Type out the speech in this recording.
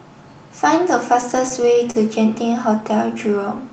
find the fastest way to Genting Hotel Jurong